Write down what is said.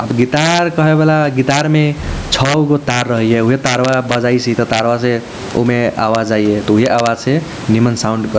आब गिटार कहेबाला गिटारमे छगो तार रहैये उहे तारवा बजाइसी त तारवासे उमे आवाज आइये त उहे आवाजसे निमन साउन्ड